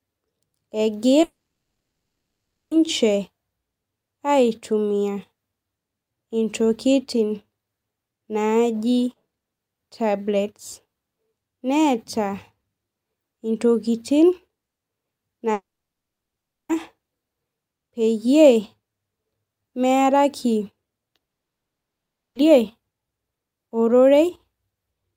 ninche aitumia intokitin najibtablets neeta ntokitin pemeearaki nkulie ororei